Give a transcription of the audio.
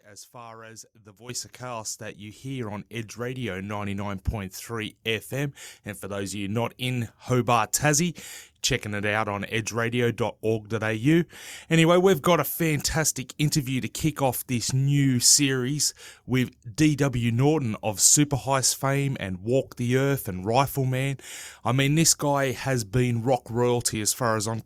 as far as the voice of chaos that you hear on Edge Radio 99.3 FM. And for those of you not in Hobart, Tassie, checking it out on edgeradio.org.au. Anyway, we've got a fantastic interview to kick off this new series with D.W. Norton of Super Heist fame and Walk the Earth and Rifleman. I mean, this guy has been rock royalty as far as I'm